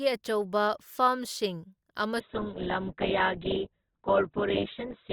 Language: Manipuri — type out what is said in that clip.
ꯑꯆꯧꯕ ꯐꯔꯝꯁꯤꯡ ꯑꯃꯁꯨꯡ ꯂꯝ ꯀꯌꯥꯒꯤ ꯀꯣꯔꯄꯣꯔꯦꯁꯟꯁꯤꯡ